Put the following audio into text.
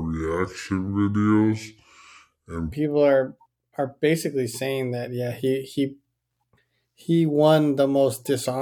reaction videos, and people are are basically saying that yeah, he he he won the most